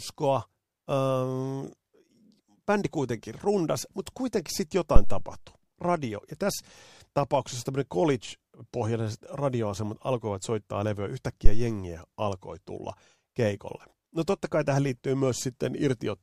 Epäuskoa, ähm, bändi kuitenkin rundas, mutta kuitenkin sitten jotain tapahtui. Radio. Ja tässä tapauksessa tämmöinen college-pohjaiset radioasemat alkoivat soittaa levyä. Yhtäkkiä jengiä alkoi tulla keikolle. No totta kai tähän liittyy myös sitten irtiotto